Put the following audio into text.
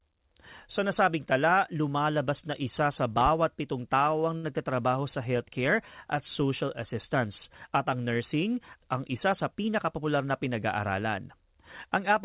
sa nasabing tala, lumalabas na isa sa bawat pitong tao nagtatrabaho sa healthcare at social assistance at ang nursing ang isa sa pinakapopular na pinag-aaralan. Ang apat